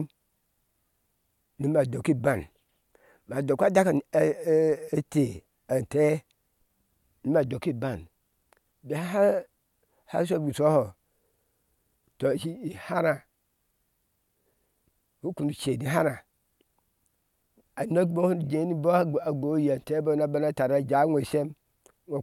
nima doki iban ma dokpa adek ɛɛntee antée nima doki ban bik háá shoki ishohɔ tɔ shi i hara shu kpeni uce ni hyawa anek bɔɔ shu jɛɛ ni bɔɔ háá gɔbɔɔ antéébɔɔ na tara a jáá iŋo shem iŋo